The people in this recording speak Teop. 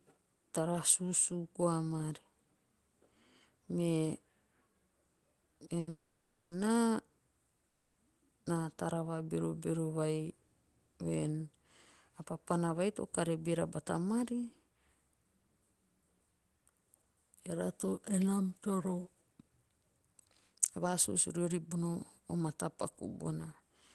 tara susu koa maari. Me benaa naa tara va berobero bata maari eera to enam toro vasusu riori bono matapaku bona.